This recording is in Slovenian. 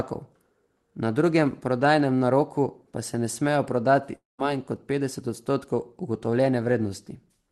na drugem prodajnem naroku pa se ne smejo prodati manj kot petdeset odstotkov ugotovljene vrednosti.